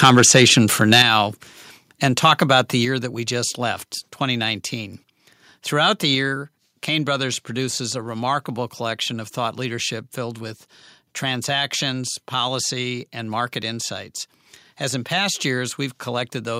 conversation for now and talk about the year that we just left, 2019. Throughout the year, Cain Brothers produces a remarkable collection of thought leadership filled with transactions, policy, and market insights. As in past years, we've collected